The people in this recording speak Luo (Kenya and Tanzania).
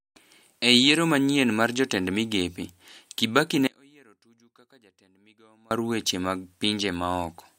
E yiero manyien mar jotend migepe, Kibaki ne mar weche mag pinje maoko.